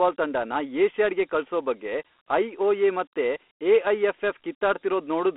ತಂಡನ ಏಷ್ಯಾಡ್ಗೆ ಕಳ್ಸೋ ಬಗ್ಗೆ ಐ.ಒ.ಎ. ಮತ್ತೆ ಎ.ಐ.ಎಫ್.ಎಫ್. ಕಿತ್ತಾಡ್ತಿರೋದ್ ನೋಡುದ್ರೆ